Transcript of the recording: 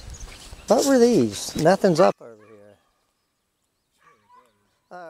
What were these? Nothing's up over here. Oh,